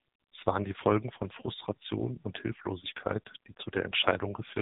Es waren die Folgen von Frustration und Hilflosigkeit, die zu der Entscheidung geführt